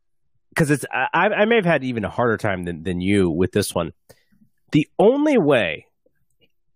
because it's I, I may have had even a harder time than than you with this one. The only way